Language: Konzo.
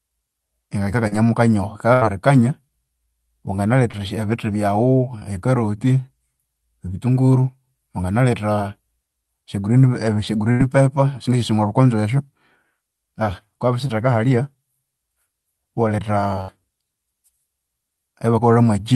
gayikakanyamu kanyoho yikabya yabirikanya, wanginaletha ebithi byawu ecarrot, ebithunguru, wanginaletha esya green esyagreen paper singasyasi omwalhukonzo esyo, wukabya wabisitheka halya, iwaletha eyabakahulhamu